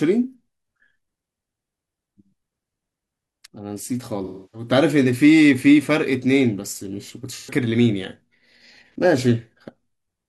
انا نسيت خالص كنت عارف ان في في فرق اتنين بس مش كنت فاكر لمين يعني ماشي